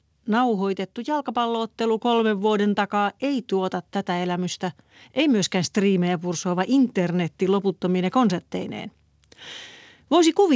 Nauhoitettu jalkapalloottelu kolmen vuoden takaa ei tuota tätä elämystä, ei myöskään striimejä pursuava internetti loputtomine konsertteineen. Voisi